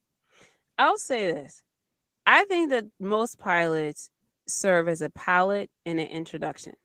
I'll say this. I think that most pilots serve as a pilot and an introduction.